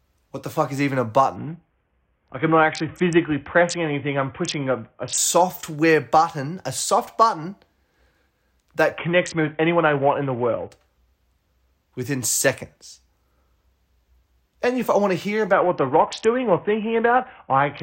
What the fuck is even a button? Like, I'm not actually physically pressing anything. I'm pushing a, a software button, a soft button that connects me with anyone I want in the world within seconds. And if I want to hear about what The Rock's doing or thinking about, I can